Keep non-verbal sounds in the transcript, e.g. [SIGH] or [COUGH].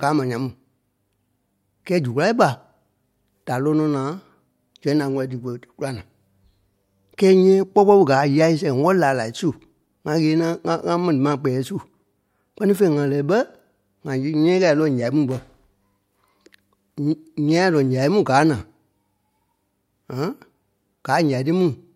káa mà ǹya mu. Kɛ́ɛ zu kulâi ɓa da lɔ nɔ́ ǹaai zɛŋ da ŋ̀wɛ̂lii dí gbele dí kúla na. Kɛ́ɛ nyɛ̃́ɛ kpɔ́ kpɔ ɓé gáa a yâi sɛŋ ŋá laa lai su ŋá ɣéniɛ ŋá- ŋá- ŋá mɛni maa kpɛɛi su. Kpɛ́ni fêi, ŋa lɛɛ ɓɛ́, ŋa [HESITATION] nyɛ̃́ɛ kâa é lɔ ǹyai mu ɓɛ́ [HESITATION] ǹyɛ̃ɛi a lɔ̀ ǹyái mu gáa ǹa. [HESITATION] gáa ǹyai tí mu